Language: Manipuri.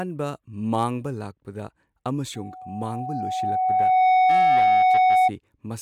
ꯑꯍꯥꯟꯕ ꯃꯥꯡꯕ ꯂꯥꯛꯄꯗ ꯑꯃꯁꯨꯡ ꯃꯥꯡꯕ ꯂꯣꯢꯁꯤꯜꯂꯛꯄꯗ ꯏ ꯌꯥꯝꯅ ꯆꯠꯄꯁꯤ ꯃꯁꯥ